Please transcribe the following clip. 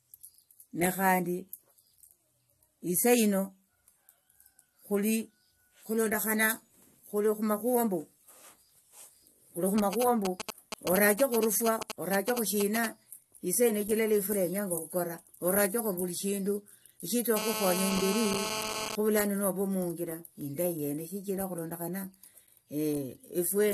ne khandi isahino khuli okhulondokhana khuli khumakhuva mbu khulikhumakhuva mbu orachekhu orufwa orachekho shina isahino shichira lweifula yenyanga okhukora orachekho vuli shindu shitsa okhukhonya imbiri iyi khovulano nove munjira indayi yene shichira okhulondokhana.